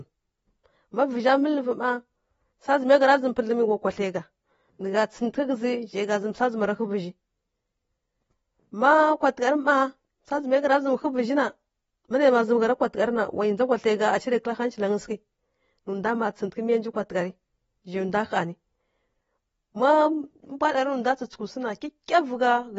ma vǝzha mǝlǝ vǝ mma sqa zǝmai gha ra zǝmǝ pǝdlǝ wa kwa thlai gha nǝ gha tsǝtsǝghǝtǝgh ghǝzǝ zhai gha zǝmǝ swa zǝma ra ghǝvǝzhi, ma kwa tǝgharǝ ma swa zǝmai gha ra zǝmǝ ghǝvǝzhi na ma nai mma zǝmǝ gha ra kwa tǝgharǝ wi ndza kwa thlai gha aci ma kǝlǝ haicilangǝ sǝghǝ, nǝ ndwa mma tsǝtsǝghǝtǝgh miya nji kwa tǝgharǝ zhai ndwa hanǝ. Má ndwa ɗarǝ nǝ nja tsǝtsǝghǝtǝgh swu na kyikya vǝ gha